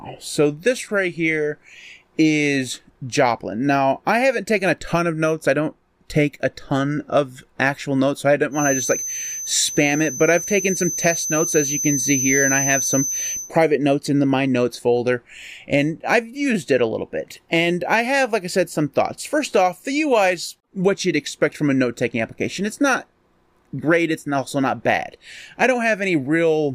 So this right here is Joplin. Now, I haven't taken a ton of notes. I don't take a ton of actual notes, so I didn't want to just like spam it. But I've taken some test notes, as you can see here, and I have some private notes in the My Notes folder, and I've used it a little bit. And I have, like I said, some thoughts. First off, the UI is what you'd expect from a note taking application. It's not great, it's also not bad. I don't have any real